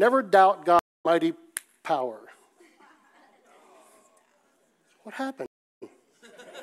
Never doubt God's mighty power. What happened?